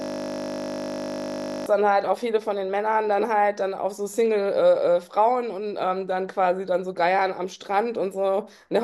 dann halt auch viele von den Männern dann halt dann auf so Single, äh, äh, Frauen und ähm, dann quasi dann so geiern am Strand und so in der